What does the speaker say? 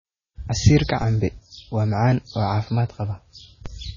Casiirka cambe waa macaan oo caafimaad qaba.